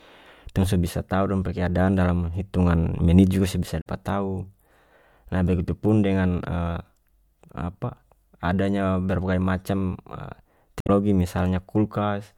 tong so bisa tau dong pe keadaan dalam hitungan menit juga so bisa tau nah begitupun dengan apa adanya berbagai macam teknologi misalnya kulkas